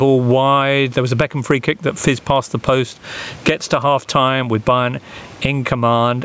ball wide. There was a Beckham free kick that fizzed past the post. Gets to half time with Bayern in command.